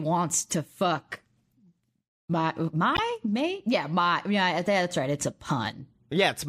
wants to fuck my my mate yeah my yeah that's right it's a pun yeah it's